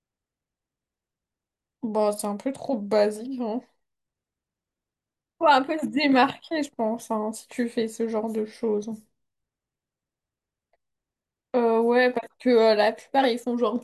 Bon, c'est un peu trop basique, hein. Faut un peu se démarquer, je pense, hein, si tu fais ce genre de choses. Euh, ouais, parce que euh, la plupart, ils font genre